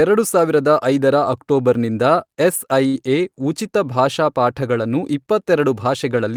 ಎರಡು ಸಾವಿರದ ಐದರ ಅಕ್ಟೋಬರ್ನಿಂದ ಎಸ್ಐಎ ಉಚಿತ ಭಾಷಾ ಪಾಠಗಳನ್ನು ಇಪ್ಪತ್ತೆರೆಡು ಭಾಷೆಗಳಲ್ಲಿ